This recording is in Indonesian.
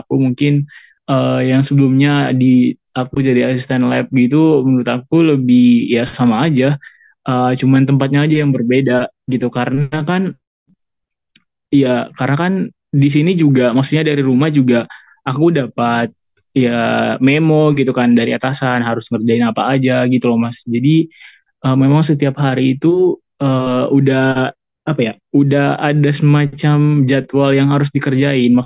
aku mungkin, eee, yang sebelumnya di aku jadi asisten lab gitu menurut aku lebih ya sama aja, eee, cuman tempatnya aja yang berbeda gitu karena kan ya karena kan di sini juga maksudnya dari rumah juga aku dapat ya memo gitu kan dari atasan harus ngerjain apa aja gitu loh Mas. Jadi, eh, memang setiap hari itu eh, udah apa ya udah ada semacam jadwal yang harus dikerjain